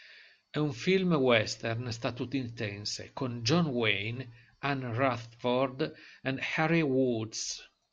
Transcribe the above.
È un film western statunitense con John Wayne, Ann Rutherford e Harry Woods.